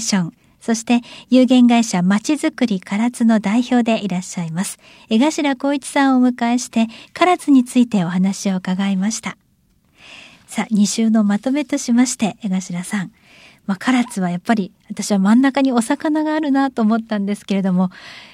ションそして有限会社まちづくり唐津の代表でいらっしゃいます江頭光一さんをお迎えして唐津についてお話を伺いましたさあ2週のまとめとしまして江頭さんまあ、唐津はやっぱり私は真ん中にお魚があるなと思ったんですけれども